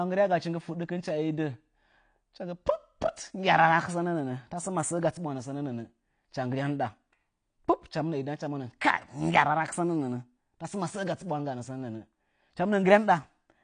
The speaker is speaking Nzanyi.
ngsɨrya gachi nggɨ fuɗikɨn hɨcha idə, hɨcha gə pok pok hɨcha hɨchi nggyararak tasə masəə ga tsɨɓwanə sənə nəə hɨcha nggɨrya ndɨɗa. kput hɨcha mɨnə idən hɨcha monə, nggyararak sənə nə'ə, təsə məsə ga tsɨbwanə sənə nə'ə. Hɨcha mɨnə nggɨrya ndɨɗa